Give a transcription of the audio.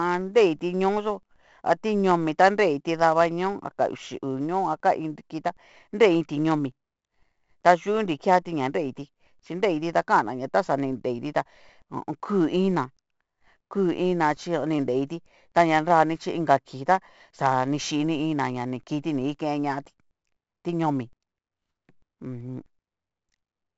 Ha nreiti ñoyó a tiñomi ta nreiti dava ñoó, ka uxi uu ñoo a ka iin nriki tá nrei tiñomi ta yunri keati ña nreiti, chi nreiti ta kana ña ta xa ni nreiti tá ho o on ku ina, ku iinna xhíxa ni nreiti ta ñanrani chi iinga kii tá xa ni shí ni iin ná ña ni kiti ni kiken ñati tiñomi u jum.